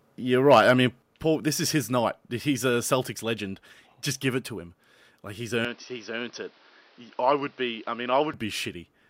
you're right. I mean, Paul. This is his night. He's a Celtics legend. Just give it to him. Like he's earned. He's earned it. I would be. I mean, I would be shitty.